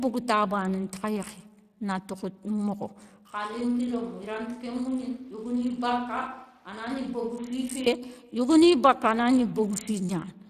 bogou ta bane ta ntakha yékhine, na tokhe mokho. Kha lénki rémou i rante ké mougnine. Yogo ni baka a na gni bogue fi fé. Yogo niye bake a na gni bogue fi niane,